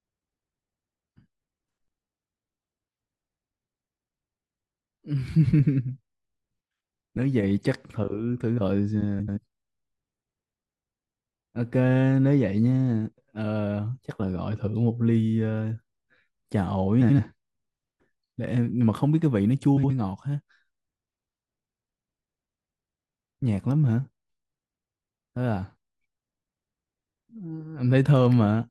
nếu vậy chắc thử thử gọi ờ, ok nếu vậy nha ờ, chắc là gọi thử một ly ờ, trà ổi nè để em- nhưng mà không biết cái vị nó chua hay ngọt ha nhạt lắm hả thế à Ừ, em thấy thơm mà